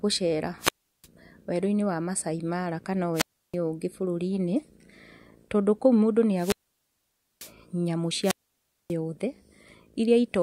gũcera werũ-inĩ wa Maasai Mara kana o ũngĩ wa bũrũri, tondũ kũu mũndũ nĩ nyamũ cia yothe irĩa